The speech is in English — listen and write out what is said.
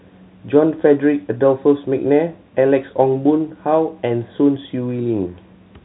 John Frederick Adolphus McNair Alex Ong Boon Hau and Sun Xueling